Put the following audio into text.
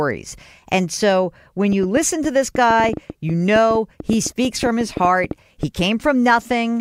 stories. And so when you listen to this guy, you know he speaks from his heart. He came from nothing.